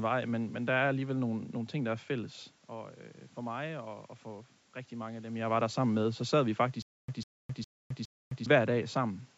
vej, men, men der er alligevel nogle, nogle ting, der er fælles. Og øh, for mig og, og for rigtig mange af dem, jeg var der sammen med, så sad vi faktisk hver dag sammen